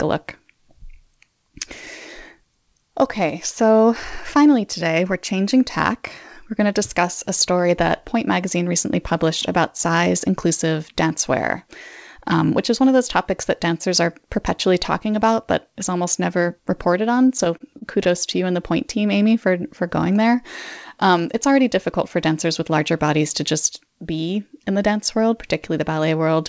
a look. Okay, so finally today, we're changing tack. We're going to discuss a story that Pointe Magazine recently published about size inclusive dancewear, um, which is one of those topics that dancers are perpetually talking about but is almost never reported on. So kudos to you and the Pointe team, Amy, for, for going there. Um, it's already difficult for dancers with larger bodies to just be in the dance world, particularly the ballet world.